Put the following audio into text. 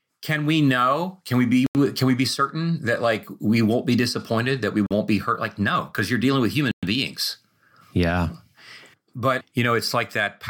can we know can we be can we be certain that like we won't be disappointed that we won't be hurt like no because you're dealing with human beings yeah but you know it's like that